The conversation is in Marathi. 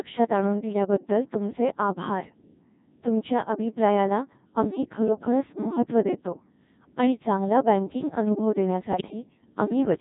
लक्षात आणून दिल्याबद्दल तुमचे आभार. तुमच्या अभिप्रायाला आम्ही खरोखरच महत्त्व देतो आणि चांगला बँकिंग अनुभव देण्यासाठी आम्ही